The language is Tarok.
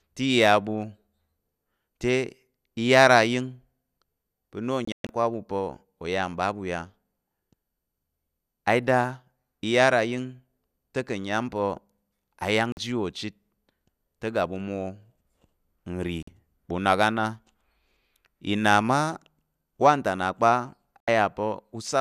te ya ɓu te i yar ayəng pa̱ na o nyam ká̱ á ɓu pa̱ o ya m ɓa ɓu ya ida i yar ayəng ta̱ ka̱ nyam pa̱ ayáng ji wò chit te ga ɓu mwo nri ɓu nak á na, ìna mma wanta nnà kpa yà pa̱ u